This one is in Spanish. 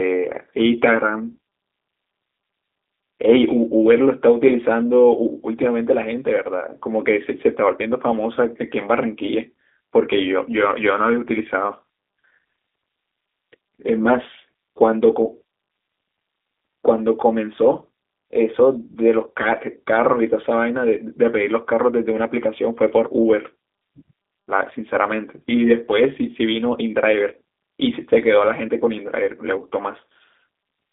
eh, Instagram. Ey, U- Uber lo está utilizando u- últimamente la gente, ¿verdad? Como que se, se está volviendo famosa aquí en Barranquilla, porque yo, yo, yo no había utilizado. Es más, cuando, co- cuando comenzó eso de los ca- carros y toda esa vaina de, de pedir los carros desde una aplicación fue por Uber, la, sinceramente. Y después sí, sí vino InDriver y se, se quedó la gente con InDriver, le gustó más.